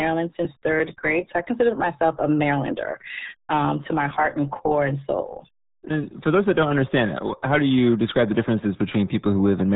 Maryland since third grade, so I consider myself a Marylander um, to my heart and core and soul. And for those that don't understand, how do you describe the differences between people who live in